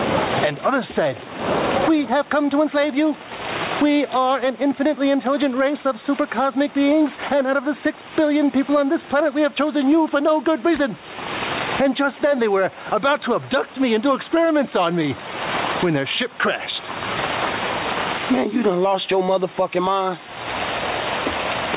And others said, we have come to enslave you. We are an infinitely intelligent race of super cosmic beings, and out of the six billion people on this planet, we have chosen you for no good reason. And just then, they were about to abduct me and do experiments on me when their ship crashed. Man, you done lost your motherfucking mind.